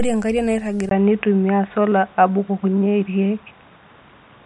Ore nkariak nairagita nemituyay sola abukokinyie irkiek.